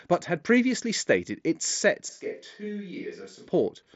but had previously stated its sets get two years of support.